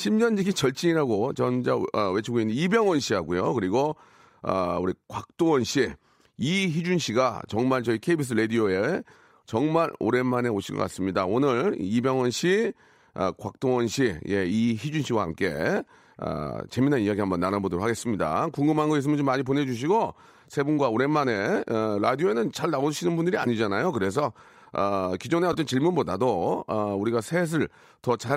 10년 지기 절친이라고 전자 아, 외치고 있는 이병헌 씨하고요. 그리고 아, 우리 곽도원 씨, 이희준 씨가 정말 저희 KBS 라디오에 정말 오랜만에 오신 것 같습니다. 오늘 이병헌 씨 아, 곽동원 씨, 예, 이희준 씨와 함께 아, 재미난 이야기 한번 나눠보도록 하겠습니다. 궁금한 거 있으면 좀 많이 보내주시고 세 분과 오랜만에 어, 라디오에는 잘 나오시는 분들이 아니잖아요. 그래서 어, 기존의 어떤 질문보다도 어, 우리가 셋을 더 잘할